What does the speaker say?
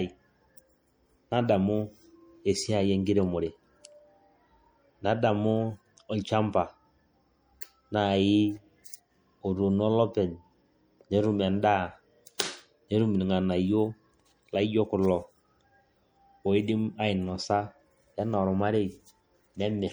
nadamu esiai enkiremore, nadamu olchamba naai otuuno olopeny netum endaa, netum irng'anayio laa aijio kulo oidim ainosa enaa ormarei nemirr